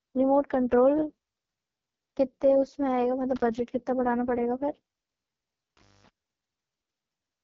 remote control कितने उसमें आएगा मतलब बजट कितना बढ़ाना पड़ेगा फिर